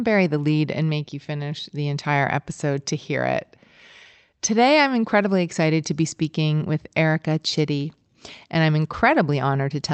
bury the lead and make you finish the entire episode to hear it. Today, I'm incredibly excited to be speaking with Erica Chidi, and I'm incredibly honored to tell